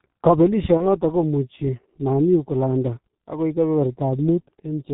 Kabelisio noto komuchi Man U kolanda akoi kobeberta ab muut en